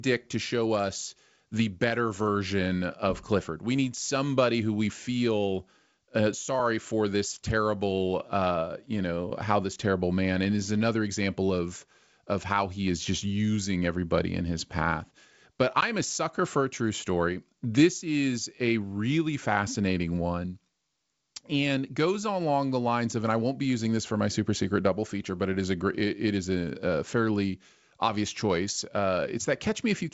Dick to show us the better version of Clifford. We need somebody who we feel uh, sorry for this terrible, uh, you know, how this terrible man. And is another example of of how he is just using everybody in his path but I'm a sucker for a true story. This is a really fascinating one and goes along the lines of, and I won't be using this for my super secret double feature, but it is a it is a, a fairly obvious choice. Uh, it's that catch me if you